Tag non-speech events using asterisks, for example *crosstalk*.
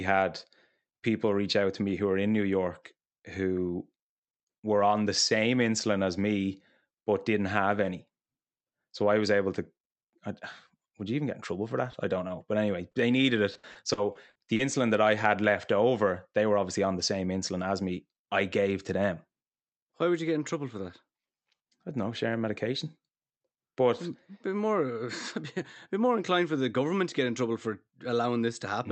had people reach out to me who were in New York who were on the same insulin as me, but didn't have any. So I was able to. I, would you even get in trouble for that? I don't know. But anyway, they needed it. So the insulin that I had left over, they were obviously on the same insulin as me. I gave to them. Why would you get in trouble for that? I don't know, sharing medication. But I'd be more, *laughs* be more inclined for the government to get in trouble for allowing this to happen.